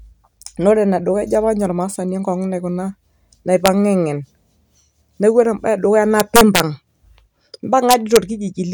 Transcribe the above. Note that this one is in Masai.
na ore enedukuya ejo apa nye ormaasani enkong'ong'u naikuna, naipang'a eng'en. Neeku ore ebae edukuya naa, pimbang'. Mpang'a di tolkijiji